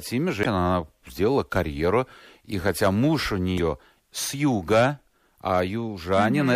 имя, женщина, она сделала карьеру. И хотя муж у нее с юга, а южанин, mm-hmm.